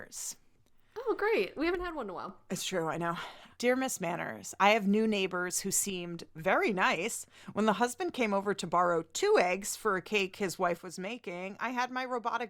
Oh, great. We haven't had one in a while. It's true, I know. Dear Miss Manners, I have new neighbors who seemed very nice. When the husband came over to borrow two eggs for a cake his wife was making, I had my robotic